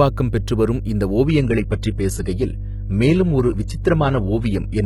உருவாக்கம் பெற்று வரும் இந்த ஓவியங்களைப் பற்றிப் பேசுகையில், மேலும் ஒரு விசித்திரமான ஓவியம்